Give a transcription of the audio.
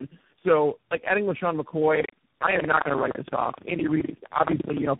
So, like adding LeSean McCoy, I am not going to write this off. Andy Reid obviously, you know,